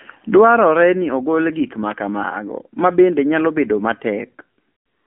Dwarore ni ogol gik ma kamago, ma bende nyalo bedo matek.